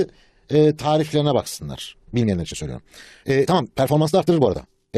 e, tariflerine baksınlar. Bilmeyenler için söylüyorum. E, tamam performansı da arttırır bu arada.